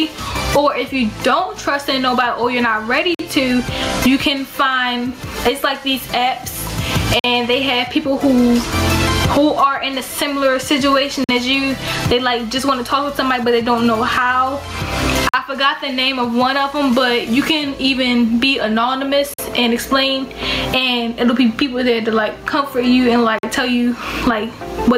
or if you don't trust in nobody or you're not ready to, you can find it's like these apps and they have people who who are in a similar situation as you. They like just want to talk with somebody but they don't know how. I forgot the name of one of them, but you can even be anonymous and explain and it'll be people there to like comfort you and like tell you like what